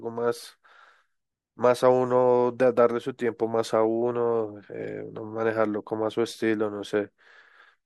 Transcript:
más, más a uno, de darle su tiempo más a uno, eh, no manejarlo como a su estilo, no sé.